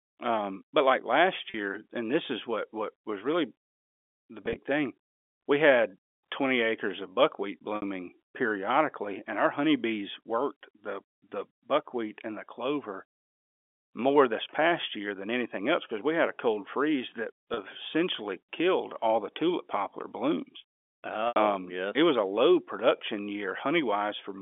um, but like last year, and this is what what was really the big thing. We had 20 acres of buckwheat blooming periodically, and our honeybees worked the, the buckwheat and the clover more this past year than anything else because we had a cold freeze that essentially killed all the tulip poplar blooms. Oh, um, yes. It was a low production year, honey wise, for